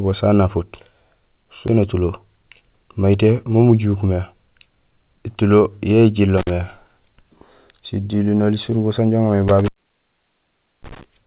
sanaput, so sén étulo. Mayitee mo mujuk mé, étulo yo éjinlo mé. Siduliin noli surubo saan uŋaar mé